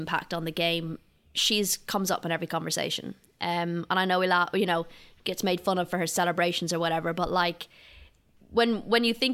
impact on the game she's comes up in every conversation um, and I know we lot, you know gets made fun of for her celebrations or whatever but like when when you think